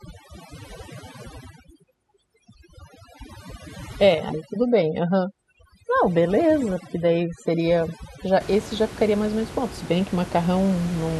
É, aí tudo bem. aham. Não, beleza, porque daí seria. Já, esse já ficaria mais ou menos pronto. Se bem que o macarrão não,